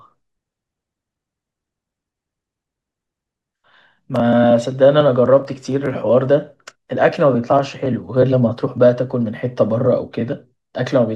ما صدقني انا جربت كتير الحوار ده الاكل ما بيطلعش حلو غير لما تروح بقى تاكل من حتة بره او كده الاكل ما